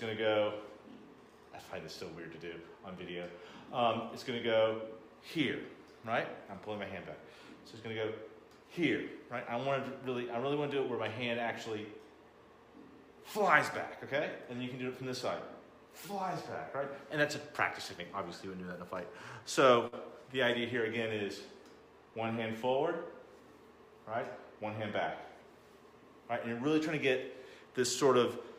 gonna go, I find this so weird to do on video. Um, it's gonna go here, right? I'm pulling my hand back. So it's gonna go here, right? I want to really, I really want to do it where my hand actually flies back, okay? And you can do it from this side. Flies back, right? And that's a practice technique. Obviously, you wouldn't do that in a fight. So the idea here again is one hand forward, right? One hand back, right? And you're really trying to get this sort of